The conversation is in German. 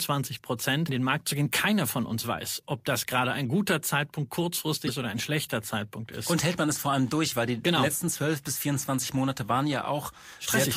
25 Prozent den Markt zu gehen? Keiner von uns weiß, ob das gerade ein guter Zeitpunkt kurzfristig ist oder ein schlechter Zeitpunkt ist. Und hält man es vor allem durch, weil die genau. letzten 12 bis 24 Monate waren ja auch Stressig. sehr